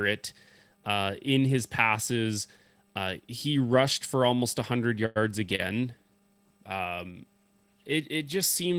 uh, in his passes. Uh, he rushed for almost 100 yards again. Um, it, it just seems